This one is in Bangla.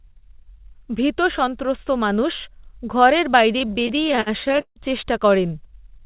ভীত সন্ত্রস্ত মানুষ ঘরের বাইরে বেরিয়ে আসার চেষ্টা করেন